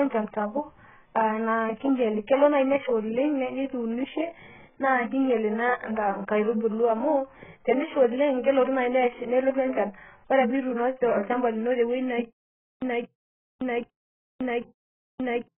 enchan sapuk a naa kingen, kelo nai nesha oleng na tenituunishe na keinyel ina nkaitubulu amu teneisho oleng amu kelo nai nelotu enchan ore peituuno olchamba lino tewueji